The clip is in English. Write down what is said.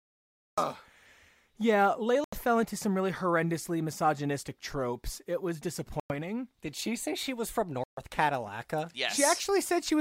Ugh. Yeah, Layla fell into some really horrendously misogynistic tropes. It was disappointing. Did she say she was from North Cadillaca? Yes. She actually said she